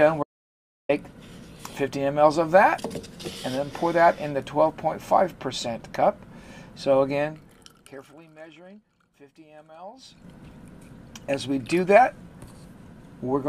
done, we're take 50 mLs of that and then pour that in the 12.5% cup. So again, carefully measuring 50 mLs. As we do that, we're going